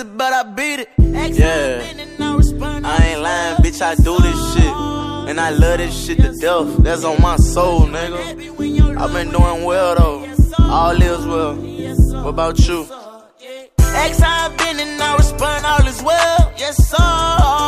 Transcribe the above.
but I beat it. Yeah, I ain't lying, bitch, I do this. And I love this shit to death. That's on my soul, nigga. I've been doing well though. All is well. What about you? X I've been and I respond all is well. Yes sir,